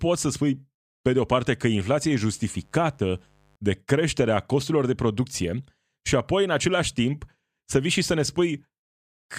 poți să spui, pe de o parte, că inflația e justificată de creșterea costurilor de producție și apoi, în același timp, să vii și să ne spui